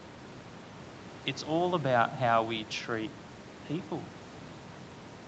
It's all about how we treat people.